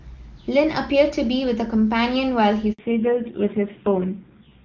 Lin appeared to be with a companion while he fiddled with his phone